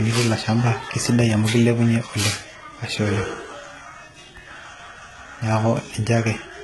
teilo shampa kesidai amu keilepunye oleng' neeku ninche ake